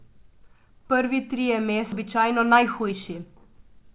Prvi trije meseci običajno najhujši.